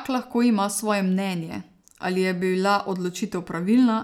lahko ima svoje mnenje, ali je bila odločitev pravilna